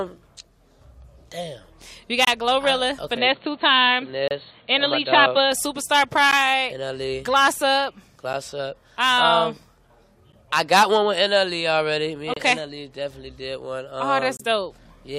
Damn. We got Glorilla, I, okay. Finesse2Tymes, Finesse, NLE Choppa, Superstar Pride, NLE, Gloss Up. Gloss Up. Um, um, I got one with NLE already. Me okay. and NLE definitely did one. Um, oh, that's um, dope.